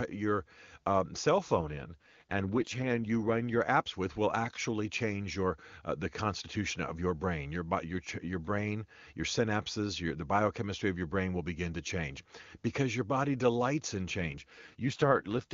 your um, cell phone in and which hand you run your apps with will actually change your uh, the constitution of your brain. Your your your brain, your synapses, your the biochemistry of your brain will begin to change because your body delights in change. You start lifting